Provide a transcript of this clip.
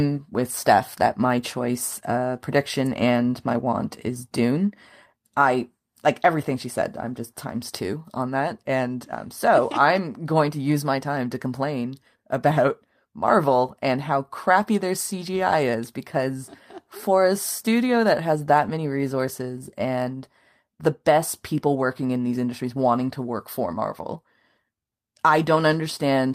with Steph that my choice, uh, prediction, and my want is Dune. I like everything she said, I'm just times two on that. And um, so I'm going to use my time to complain about Marvel and how crappy their CGI is because for a studio that has that many resources and the best people working in these industries wanting to work for Marvel, I don't understand